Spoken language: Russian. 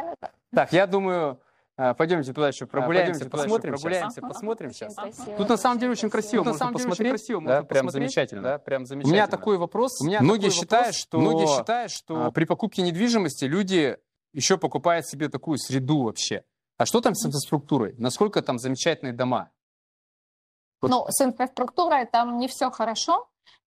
Так, я думаю, а, пойдемте туда еще прогуляемся, посмотрим сейчас. Очень красиво. Тут на самом деле очень красиво, можно посмотреть, да, прям замечательно. У меня такой вопрос. Многие считают, что а, при покупке недвижимости люди еще покупают себе такую среду вообще. А что там с инфраструктурой? Насколько там замечательные дома? Вот. Ну, с инфраструктурой там не все хорошо